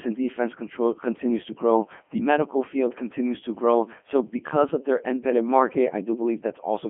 and defense control continues to grow. The medical field continues to grow. So because of their embedded market, I do believe that's also